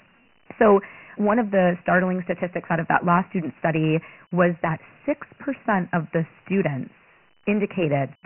So, one of the startling statistics out of that law student study was that 6% of the students indicated